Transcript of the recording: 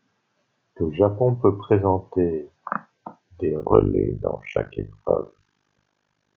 Le Japon peut présenter des relais dans chaque épreuve.